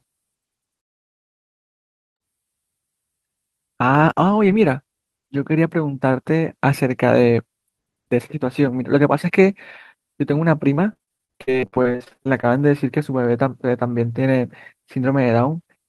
Ah, ah, oye, mira, yo quería preguntarte acerca de, de esa situación. Mira, lo que pasa es que yo tengo una prima que pues le acaban de decir que su bebé tam- eh, también tiene síndrome de Down